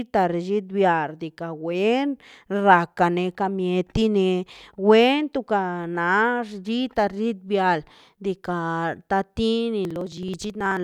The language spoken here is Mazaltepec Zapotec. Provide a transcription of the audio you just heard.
arllit bia ka wen raka ne ka mieti ne wen toka nax chita chi bial diikaꞌ da tini bi chit na